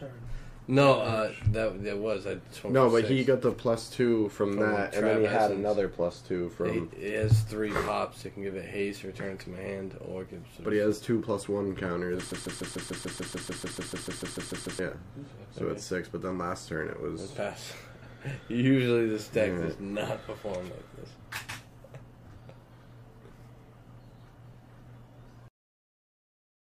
turn. No, uh, that it was. I no, but he got the plus two from, From that, and then he had Essence. another plus two from. It, has three pops. It can give it haste, return to my hand, or it can. But he has two plus one counters Yeah, so it's six. But then last turn it was. Pass. Usually this deck does not perform like this.